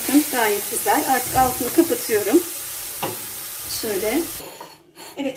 Bakın gayet güzel. Artık altını kapatıyorum. Şöyle. Evet